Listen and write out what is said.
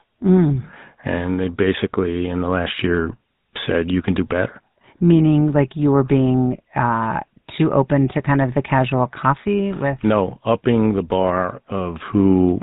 Mm. And they basically, in the last year, said, you can do better. Meaning, like, you were being uh, too open to kind of the casual coffee with? No, upping the bar of who